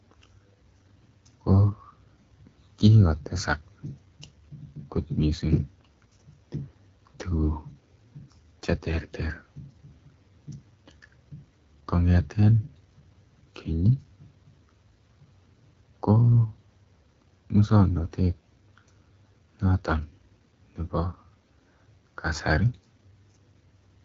ko kikotesak kot missing tuguk cheterter kong'eten keny ko muswongnotet noton nebo kasari